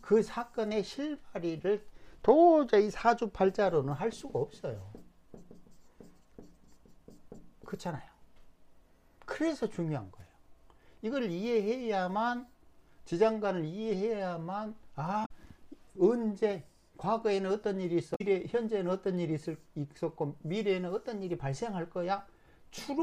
그 사건의 실마리를 도저히 사주팔자로는 할 수가 없어요. 그렇잖아요. 그래서 중요한 거예요. 이걸 이해해야만 지장간을 이해해야만 아 언제 과거에는 어떤 일이 있었고 미래 현재는 어떤 일이 있을, 있었고 미래에는 어떤 일이 발생할 거야 추론이